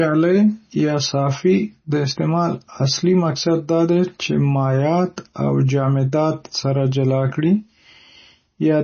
جالۍ یا صافي د استعمال اصلي مقصد دا دی چې مایعات او جامدات سره جلا کړي، یا